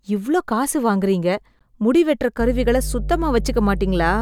இவ்ளோ காசு வாங்குறீங்க, முடி வெட்டற கருவிகள சுத்தமா வச்சுக்க மாட்டீங்களா?